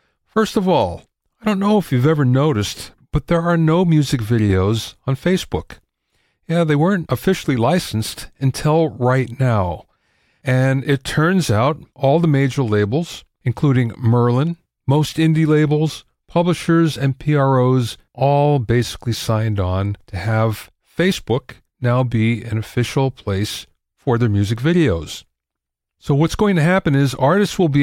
First of all, I don't know if you've ever noticed, but there are no music videos on Facebook. Yeah, they weren't officially licensed until right now. And it turns out all the major labels, including Merlin, most indie labels, publishers and PROs all basically signed on to have Facebook now be an official place for their music videos. So, what's going to happen is artists will be